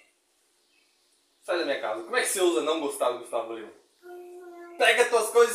Sai da minha casa. Como é que você usa não gostar do Gustavo Lima? Pega tuas coisas